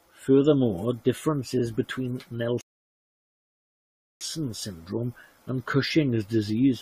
Furthermore, differences between Nelson syndrome and Cushing's disease